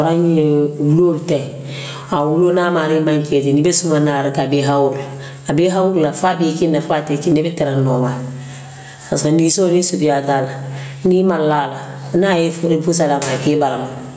ñiŋ wuloo lu teŋ. A wuloo niŋ a maarii mankeeta a be i hawuuru la, a be i hawuuru la, fo a be i kiŋ na, fo a te i kiŋ. Nai be tereŋ na wo ma le. Bari ninsoo niŋ i sutiyaata a la niŋ a maŋlaa a la, niŋ a ye i furuŋ fuusa daamiŋ a ka i barama le.